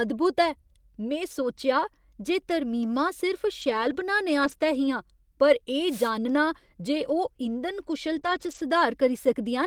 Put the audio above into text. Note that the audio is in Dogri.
अद्भुत ऐ। में सोचेआ जे तरमीमां सिर्फ शैल बनाने आस्तै हियां, पर एह् जानना जे ओह् इंधन कुशलता च सुधार करी सकदियां